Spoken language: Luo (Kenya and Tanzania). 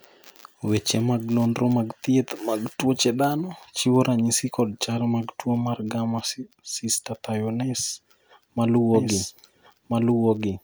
weche mag nonro mag thieth mag tuoche dhano chiwo ranyisi kod chal mag tuo mar Gamma cystathionase maluwogi